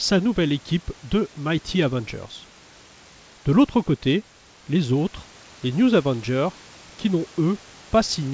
sa nouvelle équipe de Mighty Avengers. De l'autre côté, les autres, les New Avengers, qui n'ont eux pas signé